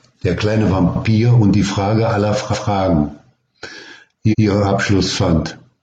"Der kleine Vampir und die Frage aller Fragen" ihren Abschluss fand.